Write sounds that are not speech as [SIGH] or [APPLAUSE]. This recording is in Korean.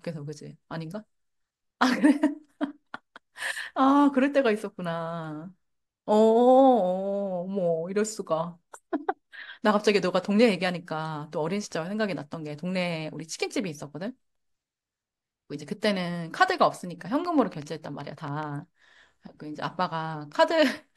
밖에서, 그지? 아닌가? 아, 그래? [LAUGHS] 아, 그럴 때가 있었구나. 어, 어, 머 이럴 수가. 나 갑자기 너가 동네 얘기하니까 또 어린 시절 생각이 났던 게 동네에 우리 치킨집이 있었거든? 그 이제 그때는 카드가 없으니까 현금으로 결제했단 말이야, 다. 그 이제 아빠가 카드, [LAUGHS]